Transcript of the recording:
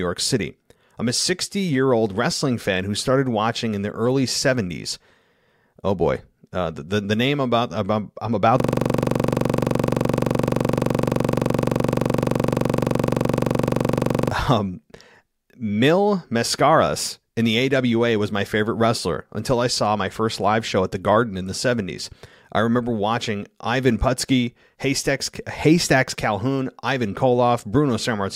York City. I'm a 60 year old wrestling fan who started watching in the early 70s. Oh boy. Uh, the, the, the, name about, about, I'm about Um, Mil Mascaras in the AWA was my favorite wrestler until I saw my first live show at the Garden in the 70s. I remember watching Ivan Putski, Haystacks, Haystacks Calhoun, Ivan Koloff, Bruno Sammartino,